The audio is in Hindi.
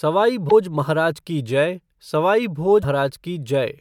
सवाईभोज महाराज की जय, सवाईभोज महाराज की जय!